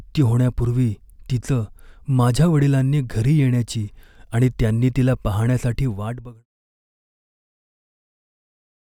मृत्यू होण्यापूर्वी तिचं, माझ्या वडिलांनी घरी येण्याची आणि त्यांनी तिला पाहण्यासाठी वाट बघणं हे हृदय पिळवटून टाकणारं होतं.